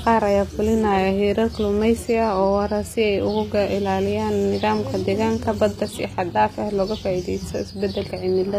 qaar ayaa fulinaya xeerar kalluumaysi oo waara si ay uga ilaaliyaan nidaamka deegaanka badda si xad dhaaf ah looga faa'iidaysto isbedelka cimilada